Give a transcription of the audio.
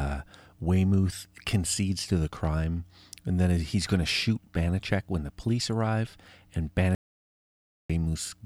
uh, Weymouth concedes to the crime, and then he's going to shoot Banacek when the police arrive, and Banacek Weymouth's